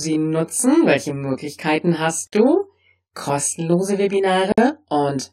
sie nutzen? Welche Möglichkeiten hast du? Kostenlose Webinare und